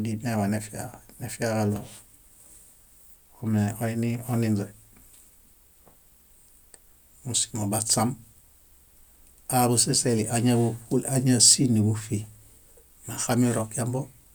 díi eñaḃanefiaġaɭo omeoinioninźe. Músimo baśam, aabusiseli áñaḃoṗu- áñasiniḃuṗu. Meaxamirokembo